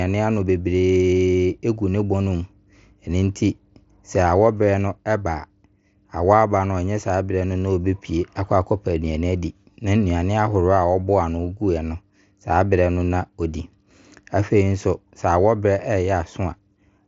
nnuane ano bebree gu ne bɔn no mu. Nti sɛ awɔ berɛ no ba a, awɔ a aba no ɛnyɛ saa berɛ no na ɔbɛpue akɔ pɛ aduane adi Ne nnuane ahoroɔ ɔboa ano gu ho no, saa berɛ no na ɔdi. Afei nso, sɛ awɔ berɛ no ɛyɛ aso a,